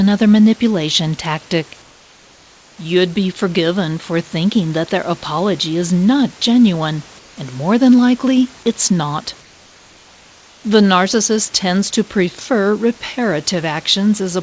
another manipulation tactic. You'd be forgiven for thinking that their apology is not genuine, and more than likely, it's not. The narcissist tends to prefer reparative actions as